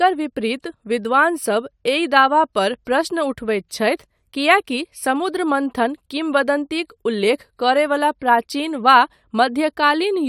एकर विपरीत विद्वानसब एहि दावा पर प्रश्न उठबैत छथि, किएकी समुद्र मन्थन किंवदन्तीक उल्लेख करय वला प्राचीन वा मध्यकालीन